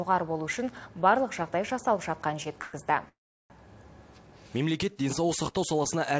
жоғары болу үшін барлық жағдай жасалып жатқан жеткізді мемлекет денсаулық сақтау саласына